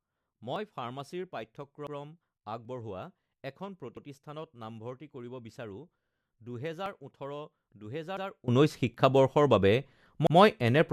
মই ফাৰ্মাচীৰ পাঠ্যক্ৰম আগবঢ়োৱা এখন প্ৰতিষ্ঠানত নামভৰ্তি কৰিব বিচাৰোঁ দুহেজাৰ ওঠৰ-দুহেজাৰ ঊনৈছ শিক্ষাবৰ্ষৰ বাবে মই এনে প্ৰতিষ্ঠানসমূহৰ